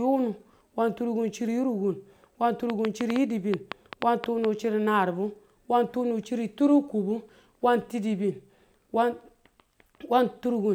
yunu. wanturukuun chiri yurukuun. wanturukuun chiri yidibin. wantunu chiri naribu. wantunu chiri turkubu. wantidibin. wan wanturukuun.